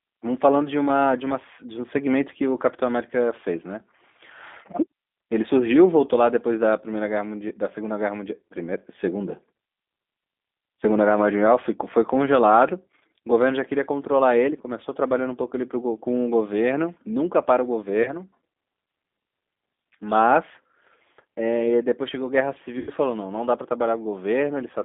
vamos falando de uma, de uma, de um segmento que o Capitão América fez, né? Ele surgiu, voltou lá depois da Primeira Guerra Mundial, da Segunda Guerra Mundial, primeira, segunda, Segunda Guerra Mundial, foi, foi congelado. O governo já queria controlar ele, começou trabalhando um pouco ali pro, go- com o governo, nunca para o governo, mas É, e depois chegou Guerra Civil, falou, não, não dá para trabalhar com o governo, ele só